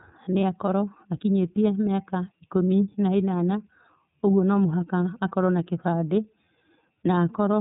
nĩ akorwo akĩnyĩtie mĩaka ĩkũmĩ na ĩnana ũgũo no mũhaka akorwo na gĩbandĩ, na akorwo